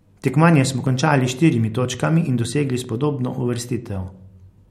Tekmovanje smo končali s štirimi točkami in dosegli spodobno uvrstitev.